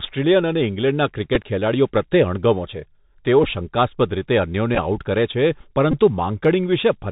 Australian અને ઇંગ્લેન્ડના cricket ખેલાડીઓ પ્રત્યે અણગમો છે, જેઓ તેઓ શંકાસ્પદ રીતે અન્યોને આઉટ કરે છે, પરંતુ માંકડિંગ વિશે